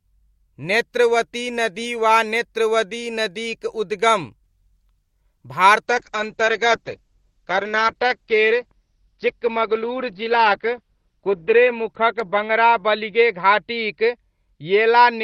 नेत्रवती नदी वा नेत्रवती नदीक उद्गम, भारतक अन्तर्गत, कर्नाटक केर चिक्कमगलुरु जिलाक, कुद्रेमुखक बङ्गराबलिगे घाटीक, येलानेरू